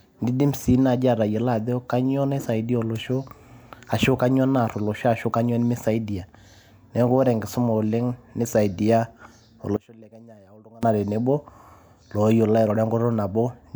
niidim sii naji atayolo ajo kanyoo naisaidia olosho arashu kanyoo naar olosho arashu kanyoo nemisaidia neeku ore enkisuma oleng' neisaidia olosho le kenya ayau iltung'anak tenebo looyiolo airoro enkutuk nabo